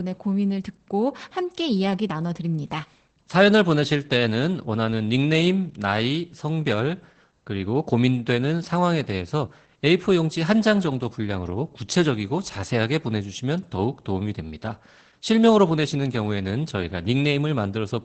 고민을 듣고 함께 이야기 나눠드립니다. 사연을 보내실 때는 원하는 닉네임, 나이, 성별, 그리고 고민되는 상황에 대해서 A4 용지 한 장 정도 분량으로 구체적이고 자세하게 보내주시면 더욱 도움이 됩니다. 실명으로 보내시는 경우에는 저희가 닉네임을 만들어서